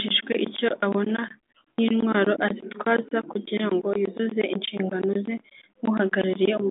yabajijwe icyo abona nk’intwaro azitwaza kugirango yuzuze inshingano ze nk’uhagarariye